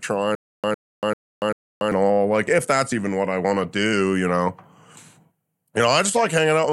trying and all. Like, if that's even what I want to do, you know. You know, I just like hanging out